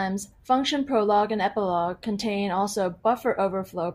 function prologue and epilogue contain also buffer overflow